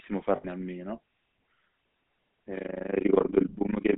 farne a meno. Eh, ricordo il boom che